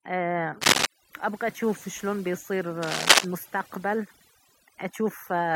ايه أبغى أشوف شلون بيصير المستقبل أشوف